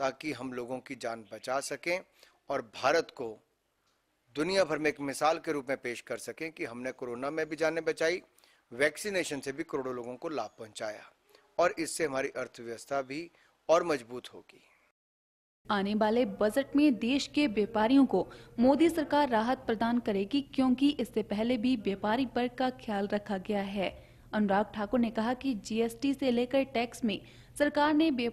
ताकि हम लोगों की जान बचा सकें और भारत को दुनिया भर में एक मिसाल के रूप में पेश कर सकें कि हमने कोरोना में भी जाने बचाई वैक्सीनेशन से भी करोड़ों लोगों को लाभ पहुंचाया और इससे हमारी अर्थव्यवस्था भी और मजबूत होगी आने वाले बजट में देश के व्यापारियों को मोदी सरकार राहत प्रदान करेगी क्योंकि इससे पहले भी व्यापारी वर्ग का ख्याल रखा गया है अनुराग ठाकुर ने कहा कि जीएसटी से लेकर टैक्स में सरकार ने